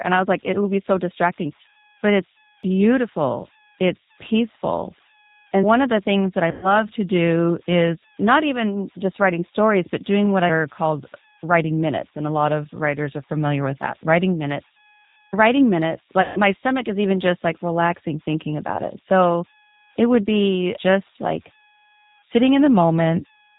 And I was like, it will be so distracting, but it's beautiful. It's peaceful. And one of the things that I to do is not even just writing stories, but doing what are called writing minutes. And a lot of writers are familiar with that writing minutes. Writing minutes, like my stomach is even just like relaxing thinking about it. So it would be just like sitting in the moment,